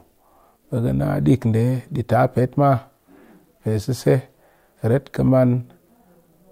ɓi ka nna dik ndee ɗi ta pet ma pe sise, ret ka maan